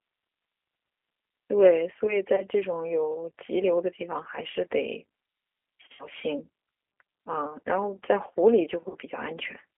对，所以在这种有急流的地方，还是得小心啊，然后在湖里就会比较安全。